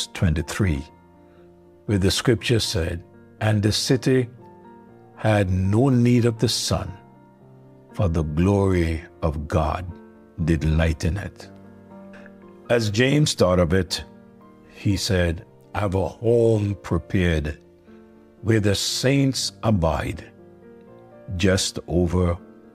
23, where the scripture said, And the city had no need of the sun, for the glory of God did lighten it. As James thought of it, he said, I have a home prepared where the saints abide just over